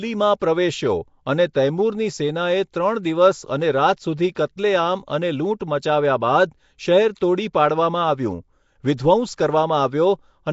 દિલ્હીમાં પ્રવેશ્યો અને તૈમૂરની સેનાએ ત્રણ દિવસ અને રાત સુધી કત્લેઆમ અને લૂંટ મચાવ્યા બાદ શહેર તોડી પાડવામાં આવ્યું, વિધ્વંસ કરવામાં આવ્યો